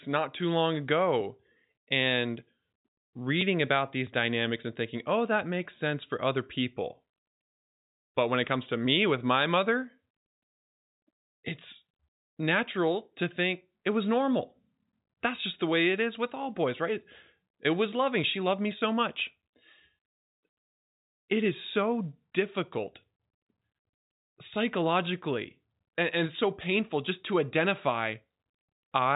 not too long ago and reading about these dynamics and thinking, oh, that makes sense for other people. But when it comes to me with my mother, it's natural to think it was normal. That's just the way it is with all boys, right? It was loving. She loved me so much. It is so difficult psychologically and, and so painful just to identify I